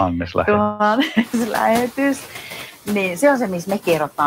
Tuhannes lähetys. Tuhannes lähetys. Niin se on se, missä me kerrotaan,